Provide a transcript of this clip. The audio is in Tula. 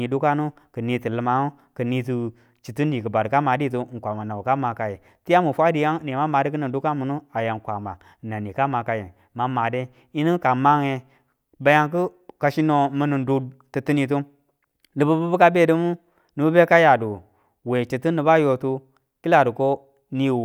dukane ki nitu binangu ki nitu chitu niku badu ka maditu ng kwama nau ka makaye. Tiyangu mun twadiyang ane mang madu kini dukan minu aya kwama nan ni ka makaye mang made yinu kang nge kasino minin du titinito nibi bibu ka bedimu nibu beka yadu we chitu niba yotu ko niwu